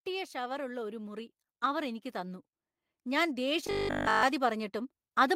shower ഉള്ള ഒരു മുറി അവർ എനിക്ക് തന്നു, ഞാൻ ദേഷ്യത്തോടെ പരാതി പറഞ്ഞിട്ടും അത്